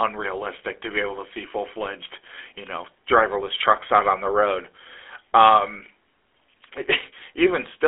unrealistic to be able to see full fledged, you know, driverless trucks out on the road. Um, even still,